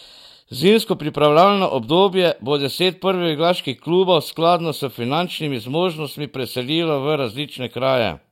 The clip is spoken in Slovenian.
Zimsko pripravljalno obdobje bo deset prvoligaških klubov skladno s finančnimi zmožnostmi preselilo v različne kraje.